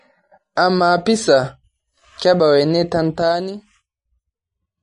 amaa piza kebau ene tentaani